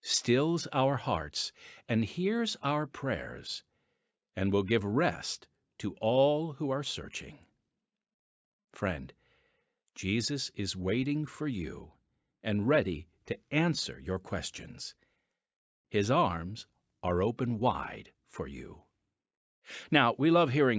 stills our hearts, and hears our prayers, and will give rest to all who are searching. Friend, Jesus is waiting for you and ready to answer your questions. His arms are open wide for you. Now, we love hearing